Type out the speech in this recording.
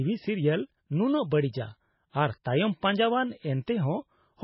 TV serial ᱱᱩᱱᱟᱹᱜ ᱵᱟᱹᱲᱤᱡᱟ ᱟᱨ ᱛᱟᱭᱚᱢ ᱯᱟᱸᱡᱟᱣᱟᱱᱼᱟ ᱮᱱᱛᱮᱦᱚᱸ